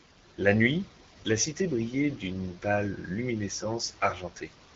La nuit, la cité brillait d'une pâle luminescence argentée.